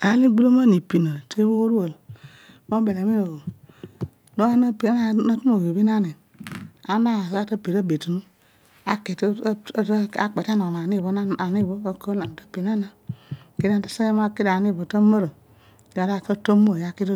Aar olo igboloman ipina mibol amen obho, ana na ghi, ana ta pira abetunu aki anogho me ani bho. Akol ani ta kpe te anogho ma eni bho akol ami ni tu nobhin onuma, kedio ani bho ta mooy aki ta